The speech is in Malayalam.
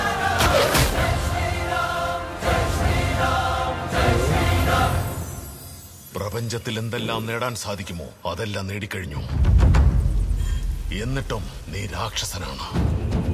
പ്രപഞ്ചത്തിൽ എന്തെല്ലാം നേടാൻ സാധിക്കുമോ അതെല്ലാം നേടിക്കഴിഞ്ഞു എന്നിട്ടും നീ രാക്ഷസനാണ്